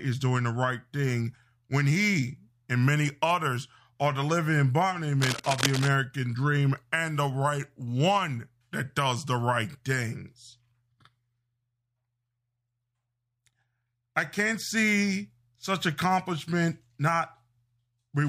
is doing the right thing when he and many others are the living embodiment of the American dream and the right one that does the right things. I can't see such accomplishment not